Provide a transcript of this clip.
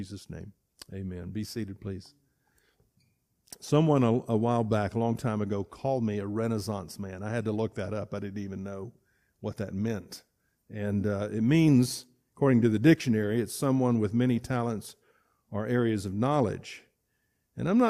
Jesus' name. Amen. Be seated, please. Someone a, a while back, a long time ago, called me a Renaissance man. I had to look that up, I didn't even know what that meant. And uh, it means, according to the dictionary, it's someone with many talents or areas of knowledge. And I'm not